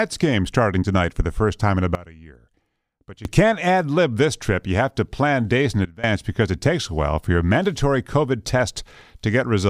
Nets game starting tonight for the first time in about a year. But you can't ad lib this trip. You have to plan days in advance because it takes a while for your mandatory COVID test to get results.